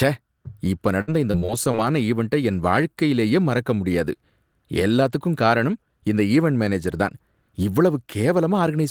ச்சே! இப்ப நடந்த இந்த மோசமான ஈவண்ட்ட என் வாழ்க்கையிலயே மறக்க முடியாது, எல்லாத்துக்கும் காரணம் இந்த ஈவண்ட் மேனேஜர் தான். இவ்வளவு கேவலமா ஆர்கனைஸ்